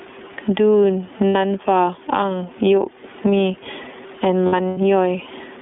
Du Nanfa Ang Yoke Mooi and Ian Loy